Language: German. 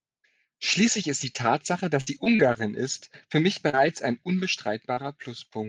Schließlich ist die Tatsache, dass sie Ungarin ist, für mich bereits ein unbestreitbarer Pluspunkt.